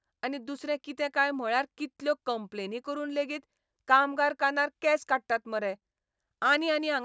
आनी दुसरें कितें काय म्हळ्यार कितल्यो कंप्लेनी करून लेगीत कामगार कानार केंस काडटात मरे. आनी आनी हांगां